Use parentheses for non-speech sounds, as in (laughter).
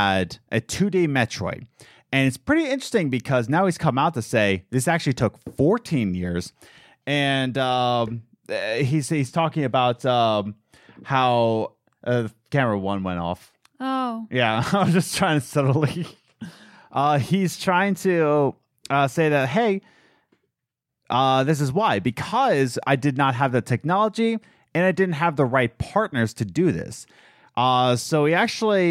had a 2D Metroid. And it's pretty interesting because now he's come out to say this actually took 14 years. And um, eh, he's, he's talking about um, how uh, camera one went off. Oh. Yeah, (laughs) I'm just trying to subtly. (laughs) Uh, he's trying to uh, say that, hey, uh, this is why. Because I did not have the technology and I didn't have the right partners to do this. Uh, so he actually